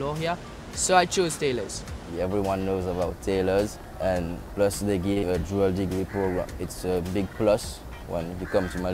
law here. So I chose Taylor's. Everyone knows about Taylor's, and plus they give a dual degree program. It's a big plus when you come to